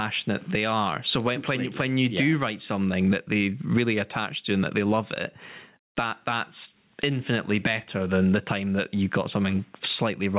passionate they are. So when Completely. when when you yeah. do write something that they really attach to and that they love it, that that's infinitely better than the time that you got something slightly